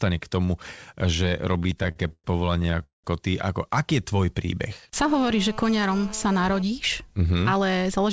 k tomu, že robí také povolanie ako ty, ako, aký je tvoj príbeh? Sa hovorí, že koniarom sa narodíš, uh-huh. ale záleží